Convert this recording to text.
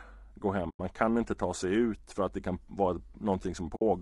gå hem. Man kan inte ta sig ut för att det kan vara någonting som pågår.